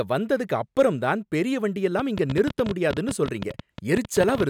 வந்ததுக்கு அப்பறம்தான் பெரிய வண்டியெல்லாம் இங்க நிறுத்தமுடியாதுன்னு சொல்றீங்க, எரிச்சலா